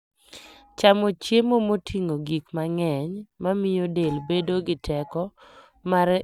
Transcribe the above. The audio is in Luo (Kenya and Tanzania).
Chamo chiemo moting'o gik mang'eny mamiyo del bedo gi teko mar